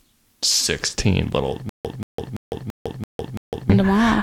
16 little them off.